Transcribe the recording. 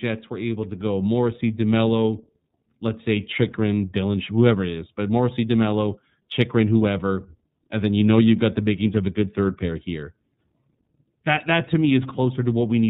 Jets were able to go Morrissey, DeMelo, let's say Chychrun, Dylan, whoever it is, but Morrissey, DeMelo, Chychrun, whoever, and then you know you've got the beginnings of a good third pair here. That that to me is closer to what we need